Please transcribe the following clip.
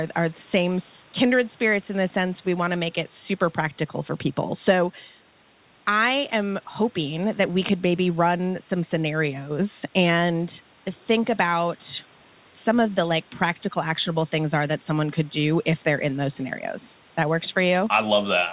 are the same kindred spirits in the sense we want to make it super practical for people. So I am hoping that we could maybe run some scenarios and think about some of the like practical actionable things are that someone could do if they're in those scenarios. That works for you? I love that.